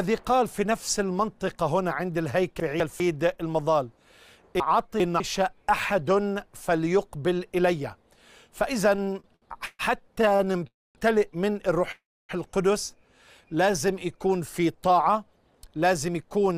الذي قال في نفس المنطقة هنا عند الهيكل في عيد المظال إن عطش أحد فليقبل إلي فإذا حتى نمتلئ من الروح القدس لازم يكون في طاعة لازم يكون